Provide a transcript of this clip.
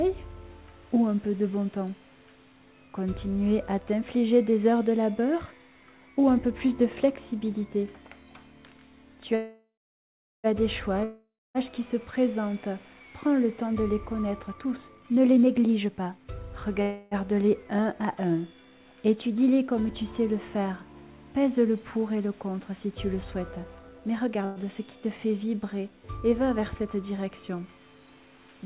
ou un peu de bon temps Continuer à t'infliger des heures de labeur ou un peu plus de flexibilité Tu as des choix, virages qui se présentent. Prends le temps de les connaître tous. Ne les néglige pas. Regarde-les un à un. Étudie-les comme tu sais le faire. Pèse le pour et le contre si tu le souhaites. Mais regarde ce qui te fait vibrer et va vers cette direction.